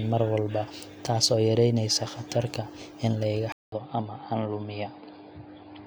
mar walba, taas oo yareynaysa khatarta in la iga xado ama aan lumiya.